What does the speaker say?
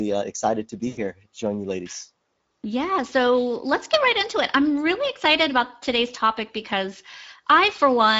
uh, excited to be here. Join you, ladies. Yeah, so let's get right into it. I'm really excited about today's topic because I, for